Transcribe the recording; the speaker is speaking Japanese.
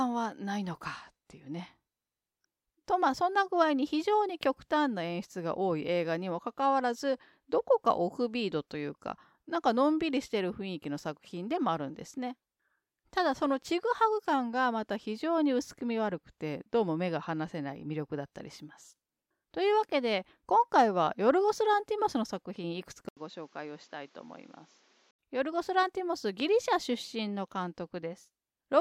はないのかっていうね。とまあそんな具合に非常に極端な演出が多い映画にもかかわらずどこかオフビードというかなんかのんびりしてる雰囲気の作品でもあるんですね。ただそのちぐはぐ感がまた非常に薄くみ悪くてどうも目が離せない魅力だったりします。というわけで、今回はヨルゴス・ランティモスの作品いくつかご紹介をしたいと思います。ヨルゴス・ランティモス、ギリシャ出身の監督です。ロ